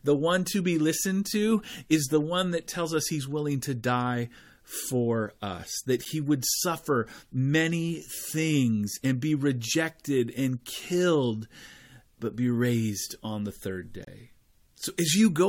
The one to be listened to is the one that tells us he's willing to die for us, that he would suffer many things and be rejected and killed, but be raised on the third day. So, as you go